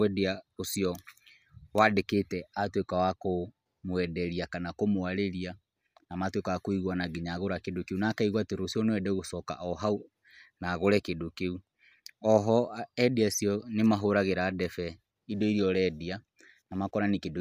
mwendia ũcio wandĩkĩte atũĩka wa kũmũenderia kana kũmũarĩria, na matuĩka akũiguana ngina agũra kĩndũ kĩu na akaigua atĩ rũciũ no ende gũcoka o hau na agũre kĩndũ kĩu. Oho, endia acio nĩ mahũragĩra debe indo iria ũrendia na makora nĩ kĩndũ